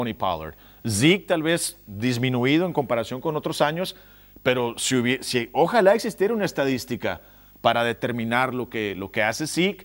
Tony Pollard. Zeke tal vez disminuido en comparación con otros años, pero si, si ojalá existiera una estadística para determinar lo que, lo que hace Zeke